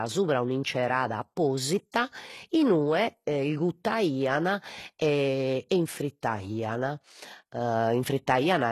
subra un'incherada apposita inue e isguttaian infrittaian a infrittaian